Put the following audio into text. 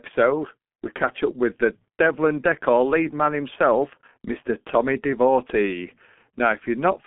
episode, we catch up with the Devlin Decor lead man himself, Mr. Tommy Devotee. Now, if you're not